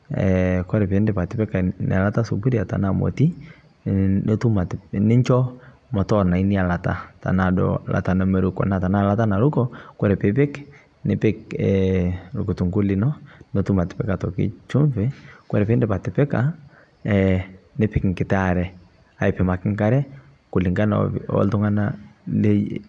Kore piindip atipika inia lata suburia tanaa motii ninshoo motoonai inia lataa tanaa duo lataa nemeruko tanaa lata naruko Kore piipik nipik lkutunguu linoo piitum otoki atipika chumvi Kore piindip atipika nipik nkitii aree aipimakii nkaree kulee kulingana oltungana